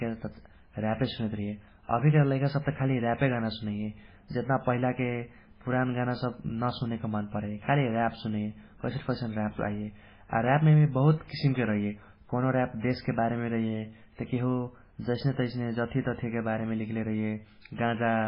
त र्यापे सुनैत रहैये। अभीके लैका सब त खाली र्यापे गाना सुनैये। जेतना पहिलाके पुरान गाना सब नसुनेके मन परैये, खाली र्याप सुनैये, कैसन कैसन र्याप आईये। आ र्याप मे भी बहुत किसिमके रहैये कोनो र्याप देशके बारेमे रहैये त केहु जैसने तैसने जतीये तथीयेके बारेमे लिखले रहैये। गाजा,